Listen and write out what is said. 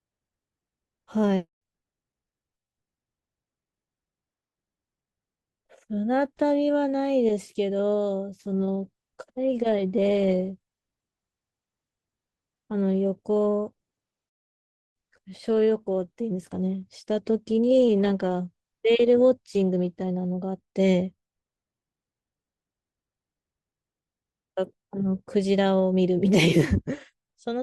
はい。船旅はないですけど、その、海外で、あの、旅行、小旅行っていうんですかね、したときに、なんか、レールウォッチングみたいなのがあって、ああの、クジラを見るみたいな。その